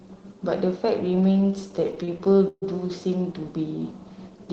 but the fact remains that people do seem to be